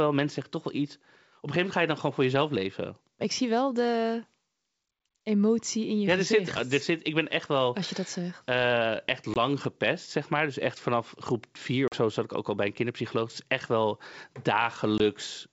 wel, mensen zeggen toch wel iets. Op een gegeven moment ga je dan gewoon voor jezelf leven. Ik zie wel de emotie in je ja, er gezicht. Zit, er zit, ik ben echt wel... Als je dat zegt. Eh, echt lang gepest, zeg maar. Dus echt vanaf groep 4 zo zat ik ook al bij een kinderpsycholoog. Dus echt wel dagelijks